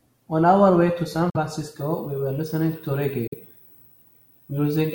On our way to San Francisco, we were listening to reggae music